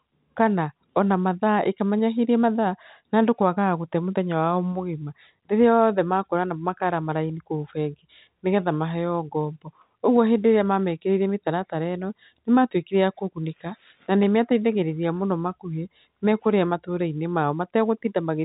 Kana, ona mathaa ĩkĩmanyahĩria mathaa, na andũ kwagaga gũte mũthenya wao mũgima, rĩrĩa othe makorana makara maraini kũu bengi, nĩgetha maheo ngombo. Ũguo hĩndĩ ĩrĩa mamekĩrire mĩtaratara ĩno, nĩ matuĩkire a kũgunĩka, na nĩ meteithagĩrĩria mũno makuhĩ me kũrĩa matũũra-inĩ mao. Maregũtinda magĩthiĩ